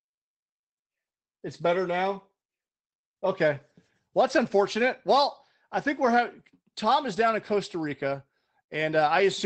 It's better now. Okay. Well, that's unfortunate. Well, I think we're having Tom is down in Costa Rica, and uh, I assume